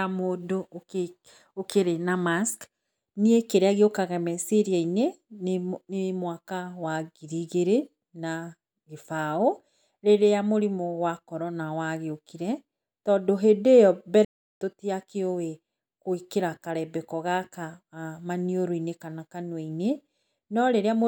mũndũ ũkĩrĩ na mask, niĩ kĩrĩa gĩũkaga meciria-inĩ nĩ mwaka wa ngiri igĩrĩ na gĩbao rĩrĩa mũrimũ wa Corona wagĩukire. Tondũ hĩndĩ ĩyo mbere tũtiakĩũwĩ gwĩkĩra karembeko gaka maniũrũ-inĩ kana kanua-inĩ. No rĩrĩa